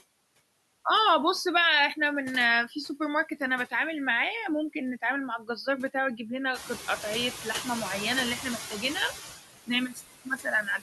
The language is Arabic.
اه بص بقى احنا من في سوبر ماركت انا بتعامل معاه ممكن نتعامل مع الجزار بتاعه يجيب لنا قط- قطعية لحمة معينة اللي احنا محتاجينها نعمل ستيك مثلا على